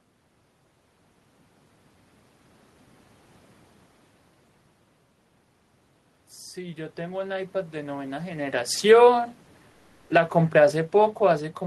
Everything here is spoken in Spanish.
Sí, yo tengo un iPad de novena generación, la compré hace poco, hace